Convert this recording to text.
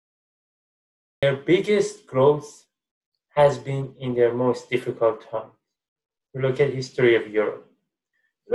their biggest growth has been in their most difficult time. You look at history of Europe.